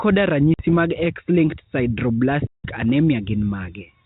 koda ranyisi mag X-linked sideroblastic anemia gin mage?